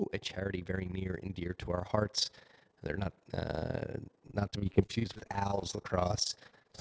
a charity very near and dear to our hearts they're not uh, not to be confused with owls lacrosse some